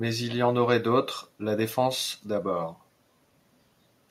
mais il y en aurait d’autres, la défense, d’abord.